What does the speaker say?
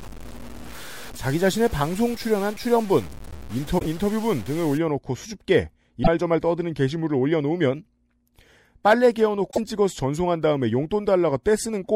자기 자신의 방송 출연한 출연분, 인터뷰한 인터뷰분 등을 올려놓고 수줍게 말 저 말 떠드는 게시물을 올려놓으면 빨래 개어놓고 찍어서 전송한 다음에 용돈 달라고 떼쓰는